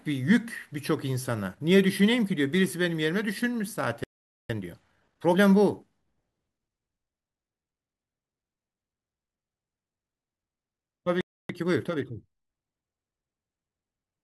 bir yük birçok insana. Niye düşüneyim ki diyor. Birisi benim yerime düşünmüş zaten diyor. Problem bu. Tabii ki buyur. Tabii ki.